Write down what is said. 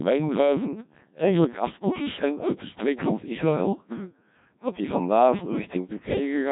wijndruiven eigenlijk afkomstig zijn uit de streek rond Israël. Mm. Dat die vandaar richting Turkije